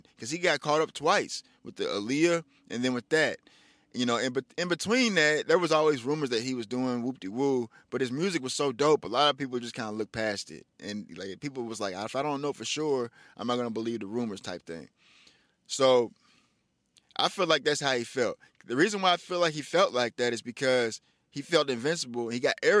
cause he got caught up twice with the Aaliyah and then with that, you know, in, in between that, there was always rumors that he was doing whoop de woo, but his music was so dope. A lot of people just kind of looked past it, and like people was like, if I don't know for sure, I'm not gonna believe the rumors type thing. So, I feel like that's how he felt. The reason why I feel like he felt like that is because he felt invincible. He got